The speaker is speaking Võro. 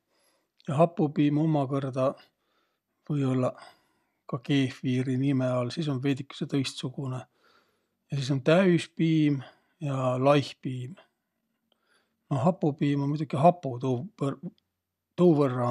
Hapupiim ummakõrda või ollaq ka keefiiri nime all, sis um veidükese tõistsugunõ. Ja sis um täüspiim ja laih piim. A hapupiim um muidoki hapu, tuu põr-, tuuvõrra